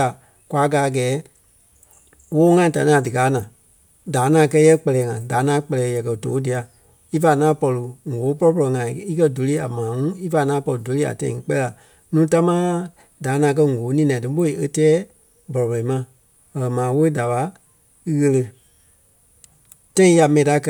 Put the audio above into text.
la kwa gáa a gɛɛ woo ŋai ta ni ŋai díkaa naa. Daa ŋaŋ kɛɛ yɛ kpɛlɛɛ ŋai. Daa ŋaŋ kpɛlɛɛ yɛkɛ tòo dia. Ífa ŋaŋ pɔri ŋ̀óo pɔlɔ-pɔlɔ ŋai e kɛ̀ dóli a maa ŋuŋ ífa ŋaŋ pɔri dóli a tãi ŋí kpɛɛ la nuu támaa daa ŋaŋ kɛ́ ŋ̀óo ninai ti ɓoi e tɛɛ bɔlɔ-bɔlɔ ma. Maa woo da ɓa ɣele. Tãi ya mɛni ta kɛ